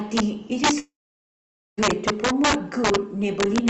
think it is way to promote good neighbourliness